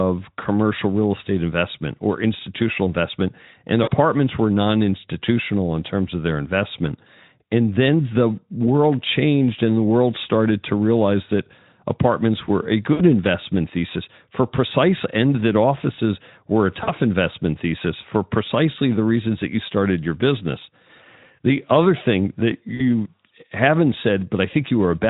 of commercial real estate investment or institutional investment, and apartments were non-institutional in terms of their investment. And then the world changed, and the world started to realize that apartments were a good investment thesis for precise and that offices were a tough investment thesis for precisely the reasons that you started your business. The other thing that you haven't said, but I think you were about